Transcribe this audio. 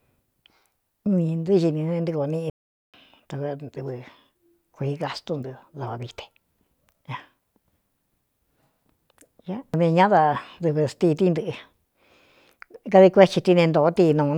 Ni ntɨɨ́ini ne ntɨko níꞌi ta kɨvɨ kuii gastú nɨ da vāvií teñá dadɨvɨ stii tí ntɨꞌɨ gadi kuéti tií ne ntōó tinuu